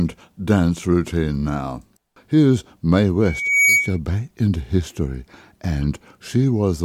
dance routine now. Here's Mae West. Let's go back into history. And she was the